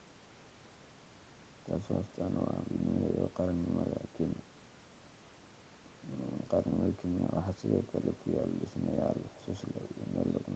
u ah midnimada iyo qaranimada Kenya. Waxaa sidoo kale ku yaal dhismayaal xusuus leh iyo meel lagu